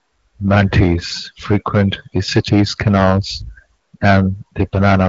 manatees frequent the city's canals and the Banana